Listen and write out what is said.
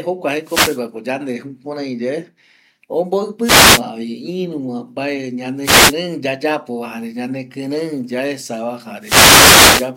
jokua jekopegua yande jukurai yae omboipita ma iru va mbae ñanekirei yayapo, jare ñanekirei yaesa va, jare ñanekirei